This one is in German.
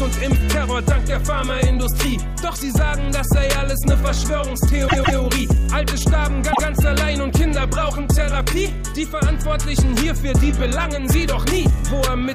und Impfterror dank der Pharmaindustrie. Doch Sie sagen, das sei alles eine Verschwörungstheorie. Alte starben ganz allein und Kinder brauchen Therapie. Die Verantwortlichen hierfür, die belangen Sie doch nie. Wo ermitteln